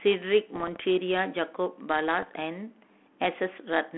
Cedric Monteiro Jacob Ballas and S S Ratnam